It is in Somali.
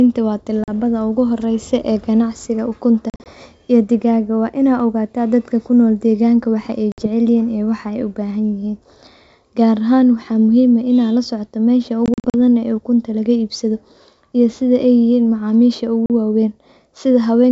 waa tallaabada ugu horreysa ee ganacsiga ukunta iyo digaagga. Waa inaad ogaataa dadka deegaankaaga ku nool waxa ay jecel yihiin iyo waxa ay u baahan yihiin. Gaar ahaan waxaa muhiim ah inaad la socoto meesha ugu badan ee ukunta laga iibsado iyo cidda ay yihiin macaamiisha ugu waaweyn sida haweenka